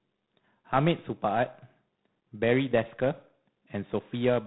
Hamid Supaat Barry Desker and Sophia